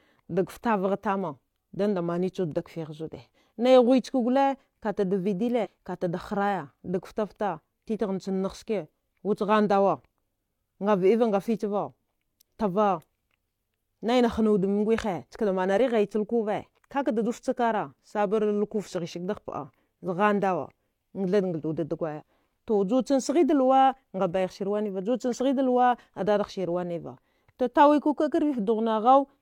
Daga fitavaha tunda mineci wudi adga fighe na hwe ci gwal ka tida vidile kati da hayaya daga fatia fata titina ci naha hduwa avdi va ga ficiva naya na hina wude gwiha ari hanya ci lukwve ka ka da juwa da fei kara ta bar lukwve siyi shiga da hapka zaga hduwa gtha da gtha wude dugwaya, to juci sihi da yluwa a dada siri waneva, to tawa kudkarvi fte dughunaha,